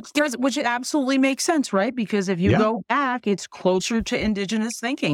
which it absolutely makes sense, right? Because if you yeah. go back, it's closer to indigenous thinking,